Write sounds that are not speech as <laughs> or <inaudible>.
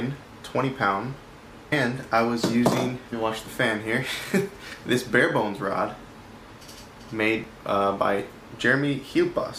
20 pound and I was using, watch the fan here, <laughs> this bare bones rod made uh, by Jeremy Hilpas.